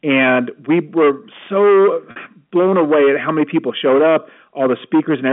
And we were so blown away at how many people showed up. All the speakers and